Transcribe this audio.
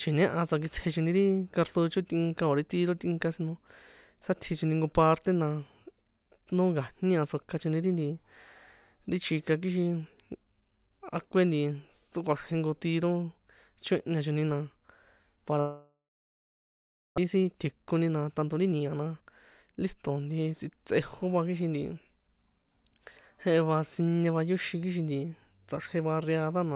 chji̱ñeha tsakitsje choni ri cartocho tꞌinka o̱ ri tiro tꞌinka si no, sátsji choni nko parte na, no nka̱jni a tsjoka choni ri nti ri chjika a kixin, a akue nti chrókꞌuaxrje nko tiro choehña choni na para ri sin tjekoni na, tanto ri ni̱a na, lísṭo̱ nti tsi tsꞌejó va kixin nti jehe va sinie va yóxin kixin nti tsꞌaxrje va ariada na